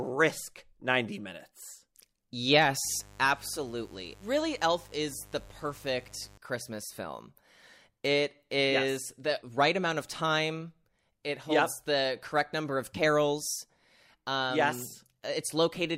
brisk ninety minutes. Yes, absolutely. Really, Elf is the perfect Christmas film. It is yes. the right amount of time it holds yep. the correct number of carols. Um, yes. It's located